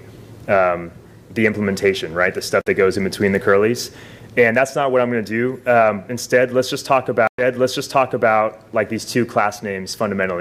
um, the implementation, right? The stuff that goes in between the curlies. And that's not what I'm gonna do. Um, instead, let's just talk about like these two class names fundamentally.